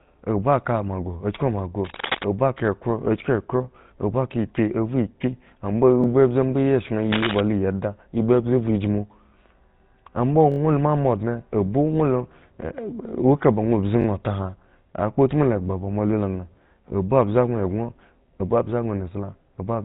abu ka makho a chku makho abu ka ekhro a chku ekhro abu ka ingb a vhu ingbiambo mbze le sheŋ yi ba lo yi eda ibu mbze vhu inchmu ambo ŋwo lu la moa ondne abu mi lo eh eka ba ŋwo bzu nha ta ha a kpo utmu la egba ba moa lu la nha abu mbze eŋo eggo n abu mbze gŋo nesla abu